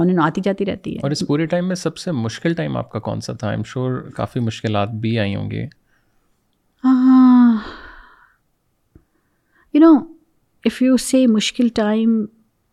on and آتی جاتی رہتی ہے اور اس پورے ٹائم میں سب سے مشکل ٹائم آپ کا کون سا تھا آئی ایم شیور کافی مشکلات بھی آئی ہوں گی you know if you say مشکل ٹائم